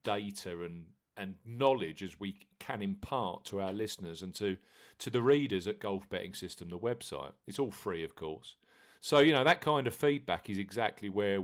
data and and knowledge as we can impart to our listeners and to to the readers at Golf Betting System, the website. It's all free, of course. So you know that kind of feedback is exactly where